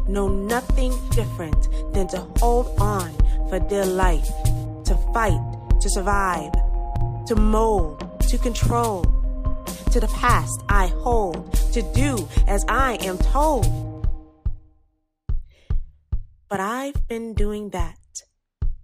know nothing different than to hold on for dear life, to fight, to survive, to mold, to control. To the past I hold, to do as I am told. But I've been doing that